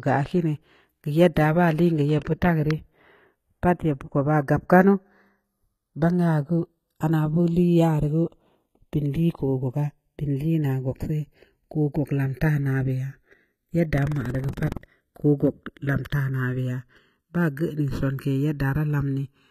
ga kii nii yadda ba ləngii ya pəta geu rə put ya buku ba na'a gap kanūu ban ya gue an abu nə ya ru gue belii ku kugga belii na gugg sa'ay ku kuglo am ta nabda yadd ma rə gue pat ku gap lamta'ana bəya ba nə gue nə sunkii yadd ra lamm nii